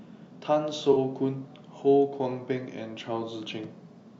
Tan Soo Khoon Ho Kwon Ping and Chao Tzee Cheng